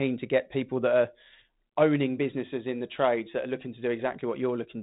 keen to get people that are owning businesses in the trades that are looking to do exactly what you're looking